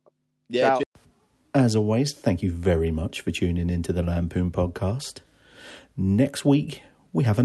Yeah. As always, thank you very much for tuning into the Lampoon podcast. Next week, we have